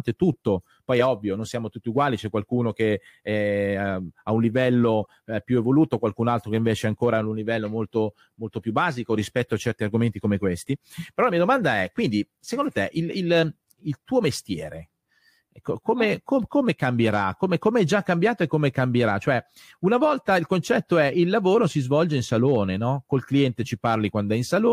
tutto. Poi ovvio, non siamo tutti uguali, c'è qualcuno che eh, ha un livello eh, più evoluto, qualcun altro che invece è ancora a un livello molto, molto, più basico rispetto a certi argomenti come questi. Però la mia domanda è, quindi, secondo te, il, il, il tuo mestiere, Ecco, come, com, come, cambierà? Come, come, è già cambiato e come cambierà? Cioè, una volta il concetto è il lavoro si svolge in salone, no? Col cliente ci parli quando è in salone,